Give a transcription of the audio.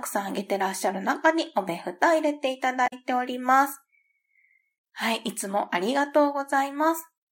くさんあげてらっしゃる中におべふた入れていただいております。はい、いつもありがとうございます。